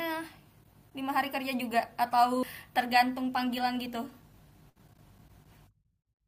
lima hari kerja juga atau tergantung panggilan gitu